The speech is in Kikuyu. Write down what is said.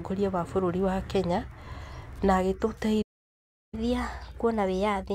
ũtongorĩa wa bũrũri wa Kenya na agĩtũteĩthĩa kũona wĩyathĩ